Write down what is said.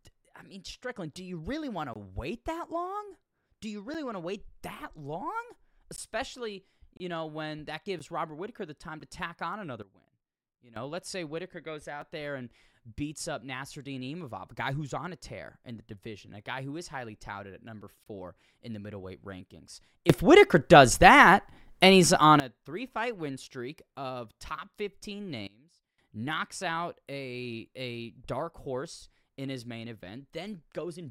I mean, Strickland, do you really want to wait that long? Do you really want to wait that long? Especially, you know, when that gives Robert Whittaker the time to tack on another win. You know, let's say Whittaker goes out there and beats up Nasruddin Imavov, a guy who's on a tear in the division, a guy who is highly touted at number four in the middleweight rankings. If Whittaker does that, and he's on a three-fight win streak of top 15 names, knocks out a a dark horse in his main event, then goes and